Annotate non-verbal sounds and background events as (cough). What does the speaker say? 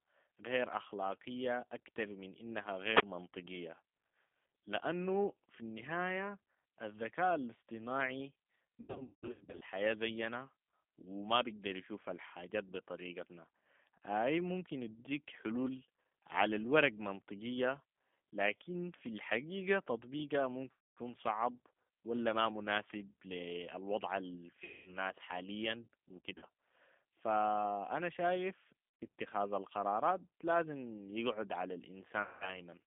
غير اخلاقية اكتر من انها غير منطقية، لانو في النهاية الذكاء الاصطناعي ما مجرب الحياة زينا و ما بيقدر يشوف الحاجات بطريقتنا، اي ممكن يديك حلول على الورق منطقية، لكن في الحقيقة تطبيقها ممكن يكون صعب ولا ما مناسب لي الوضع الفيهو الناس حاليا و كده، ف- (hesitation) أنا شايف اتخاذ القرارات لازم يقعد على الإنسان دايما.